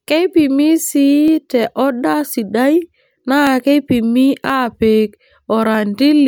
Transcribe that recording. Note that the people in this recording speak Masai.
Keipimi sii te oda sidai naa neipimi aapik orrandili